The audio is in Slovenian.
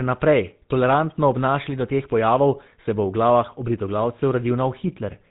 naprej tolerantno obnašali do teh pojavov, se bo v glavah obritoglavcev rodil nov Hitler,